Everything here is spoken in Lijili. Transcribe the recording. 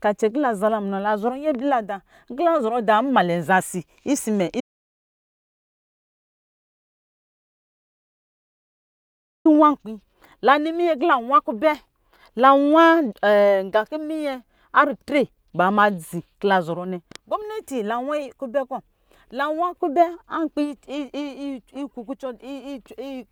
ka lankɔ laza la munɔ na lazɔrɔ nyin ablila da nkɔ la zɔrɔ da nmelɛ nza si ɔsɔ mɛ ɔsɔ inwa nkpi la ni minyɛ kɔ la wa kubɛ lawa na kɔ muyɛ artitze madzi kɔ la zɔrɔ nɛ gomneti la wa kubɛ kɔ la nwa nkpi